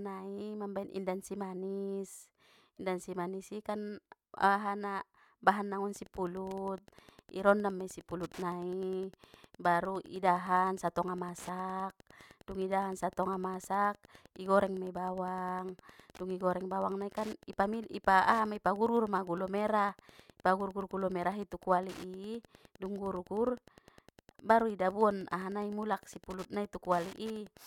nai mambaen indan simanis, indan simanis kan ahana bahan na nggon sipulut, i rondam mei sipulut nai, baru idahan satonga masak, dung idahan satonga masak, i goreng mei bawang, dung i goreng bawang nai kan, i pami- i pa aha mei pagur gur ma gulo merah, pagur gur gulo merah i tu kuali i, dung gur gur, baru idabuon mulak ahanai sipulut nai tu kuali i,